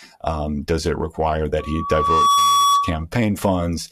Um, does it require that he divert some of his campaign funds